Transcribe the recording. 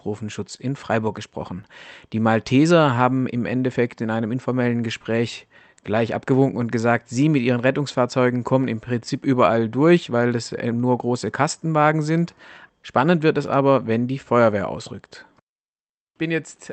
Katastrophenschutz in Freiburg gesprochen. Die Malteser haben im Endeffekt in einem informellen Gespräch gleich abgewunken und gesagt, sie mit ihren Rettungsfahrzeugen kommen im Prinzip überall durch, weil das nur große Kastenwagen sind. Spannend wird es aber, wenn die Feuerwehr ausrückt bin jetzt